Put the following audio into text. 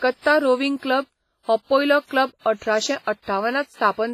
Calcutta rowing club, हो पयलो club अठराशें अठ्ठावनांत स्थापन